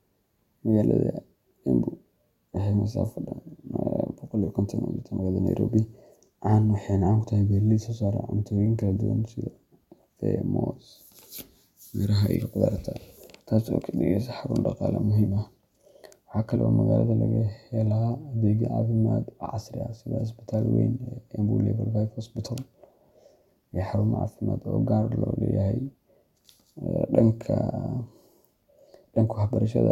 Magaalada Embu waxay caan ku tahay beeralayda soo saara cuntooyin kala duwan sida kafee, moos, miraha iyo khudaarta, taas oo ka dhigaysa xarun dhaqaale oo muhiim ah. Waxaa kale oo magaalada laga helaa adeegyo caafimaad oo casri ah sida isbitaalka weyn ee Embu Level 5 Hospital iyo xarumo caafimaad oo gaar loo leeyahay. Dhanka waxbarashada,